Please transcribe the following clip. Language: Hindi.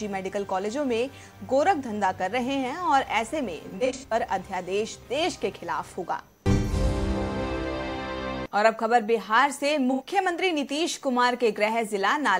मेडिकल कॉलेजों में गोरख धंधा कर रहे हैं और ऐसे में निज पर अध्यादेश देश के खिलाफ होगा और अब खबर बिहार से मुख्यमंत्री नीतीश कुमार के गृह जिला